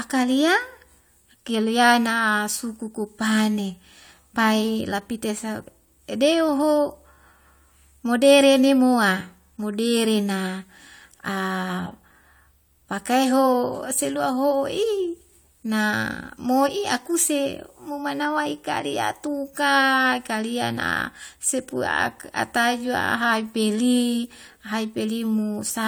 akalia keliana a suku kupane pai lapites sa edou hoho moderen ne mua moderen na a pakai ho selua ho i na mo'i akuse momana wa ika de atuk ka kalian na sepu ak atae jua aha ipeli hai peli mo sae